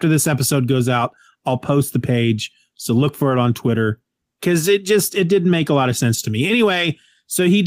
this episode goes out, I'll post the page. So look for it on Twitter because it just, it didn't make a lot of sense to me. Anyway, so he